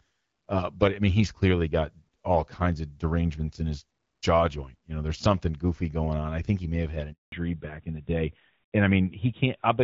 uh, but I mean he's clearly got all kinds of derangements in his jaw joint. You know, there's something goofy going on. I think he may have had an injury back in the day, and I mean he can't. I bet